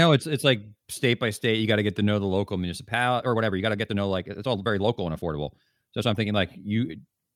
know it's it's like state by state, you got to get to know the local municipality or whatever. You got to get to know like it's all very local and affordable. So that's what I'm thinking. Like you,